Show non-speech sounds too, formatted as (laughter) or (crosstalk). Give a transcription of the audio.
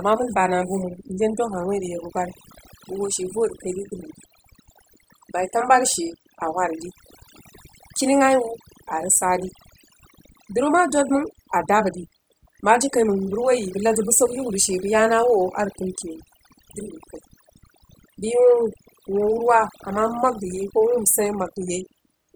ana mən baad nah buh nang njen dwag hah wuin a rig yah hah buba ri bəg ho she voh ka ré drí wuh rī baí tanububari she awhad ri kinighai wuh a rig sah ri drí whh mah dod mang a dabba ri mah jirikaimang bəg rig woi nəi bəg lad zəg busau yi wuh rig she bəg yah nah wuh a rig pəin kini, dri wuh kai (unintelligible) wuh awuruwah amah haag rig yai koh wum asani ah maag rig yai